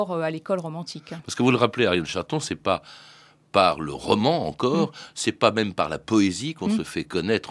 euh, à l'école romantique. Parce que vous le rappelez, Ariane Chaton, c'est pas par le roman encore, mm. c'est pas même par la poésie qu'on mm. se fait connaître